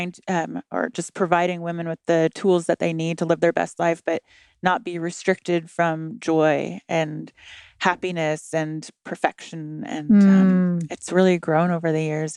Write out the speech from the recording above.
to, um, or just providing women with the tools that they need to live their best life, but not be restricted from joy and happiness and perfection. And mm. um, hmm. it's really grown over the years.